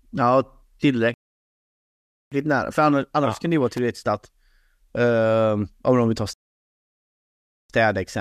Ja, tillräckligt nära. För annars, annars ja. kan det ju vara tillräckligt att, eh, om vi tar städexemplet,